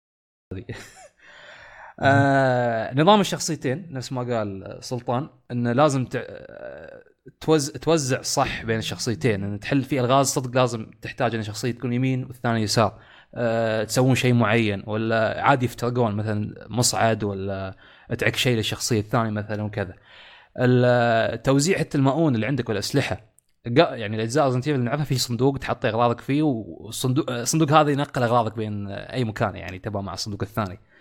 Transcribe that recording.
المزه هذه آه، نظام الشخصيتين نفس ما قال سلطان انه لازم ت... آه، توز... توزع صح بين الشخصيتين ان تحل في الغاز صدق لازم تحتاج ان شخصيه تكون يمين والثانيه يسار أه تسوون شيء معين ولا عادي يفترقون مثلا مصعد ولا تعك شيء للشخصيه الثانيه مثلا وكذا التوزيع حتى المؤون اللي عندك والاسلحه يعني الاجزاء ريزنت اللي نعرفها في صندوق تحط اغراضك فيه والصندوق الصندوق آه، هذا ينقل اغراضك بين اي مكان يعني تبغى مع الصندوق الثاني